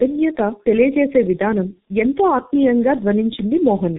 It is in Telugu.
కృతజ్ఞత తెలియజేసే విధానం ఎంతో ఆత్మీయంగా ధ్వనించింది మోహన్కు